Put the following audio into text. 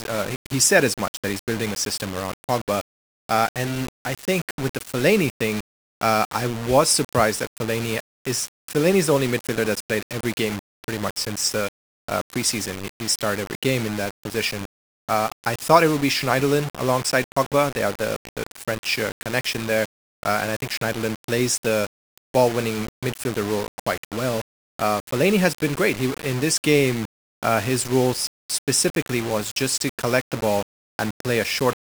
uh, he said as much that he's building a system around Pogba. Uh, and I think with the Fellaini thing, uh, I was surprised that Fellaini is, Fellaini is the only midfielder that's played every game pretty much since the uh, preseason. He, he started every game in that position. Uh, I thought it would be Schneiderlin alongside Pogba. They have the, the, the French uh, connection there. Uh, and I think Schneiderlin plays the ball winning midfielder role quite well. Uh, Fellaini has been great. He In this game, uh, his role specifically was just to collect the ball and play a short